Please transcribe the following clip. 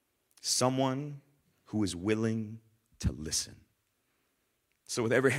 someone who is willing to listen. So, with every